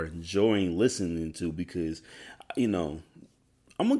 enjoying listening to because, you know, I'm gonna